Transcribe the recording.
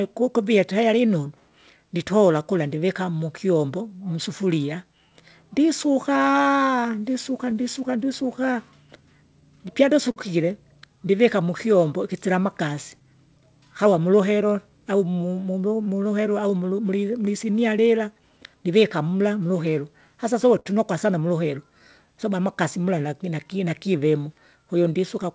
kukuvie tayalino. Nditola kula ndivika mokyombo, musufuria, ndisukaa! ndisuka ndisuka ndisuka, ndipya ndisukile, ndivika kukyombo ikisila amakasi, kawa muluhero, au mu- mu- muvu- muluhelo au mulu- muli- mulisinia lila, ndivika mla muluhero, sasa so tunokwa sana muluhelo, soba amakasi mula laki nakinakivemo, kwahiyo ndisuka